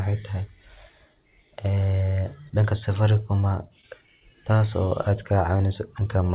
waxey tahy danka safaricom taas oo aad kacawiso danka